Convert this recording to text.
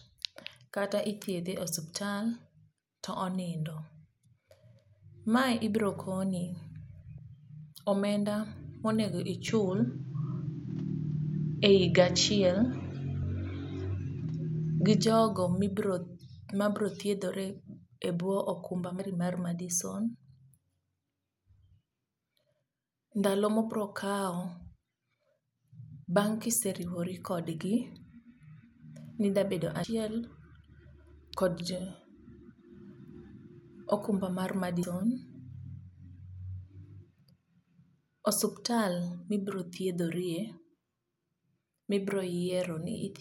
kata ithiedhe osuptal to onindo. Mae ibiro koni, omenda monego ichul,e higa achiel, gi jogo mabiro thiedhore e bwo okumba mari mar Madison, ndalo mobro kawo bang' kiseriwori kodgi, midabedo achiel kod okumba mar Madison, osuptal mibeo thiedhorie, mibro yiero ni